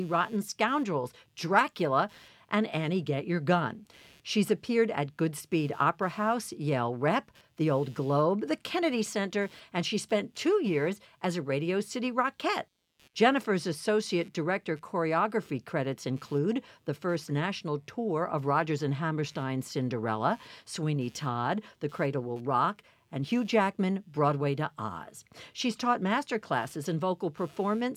Rotten Scoundrels, Dracula, and Annie Get Your Gun. She's appeared at Goodspeed Opera House, Yale Rep, the Old Globe, the Kennedy Center, and she spent two years as a Radio City Rockette. Jenifer's associate director choreography credits include the first national tour of Rodgers and Hammerstein's Cinderella, Sweeney Todd, The Cradle Will Rock, and Hugh Jackman, Broadway to Oz. She's taught master classes in vocal performance,